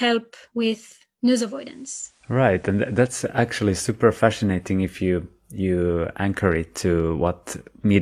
help with news avoidance. Right, and that's actually super fascinating if you you anchor it to what media